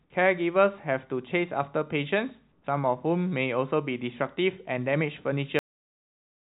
caregivers have to chase after patients some of whom may also be destructive and damage furniture